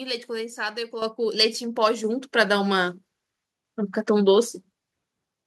de leite condensado, eu coloco leite em pó junto pra dar uma. pra não ficar tão doce.